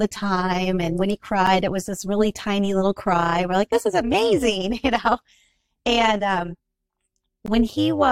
the time. And when he cried, it was this really tiny little cry. We're like, this is amazing, you know? And um, when he